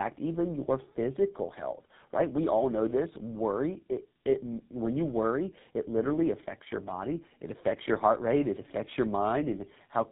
even your physical health, right? We all know this worry, it it, when you worry, it literally affects your body. It affects your heart rate. It affects your mind and how